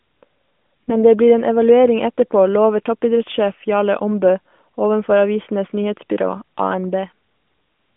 Men det blir en evaluering etterpå, lover toppidrettssjef Jarle Aambø ovenfor Avisenes Nyhetsbyrå (ANB).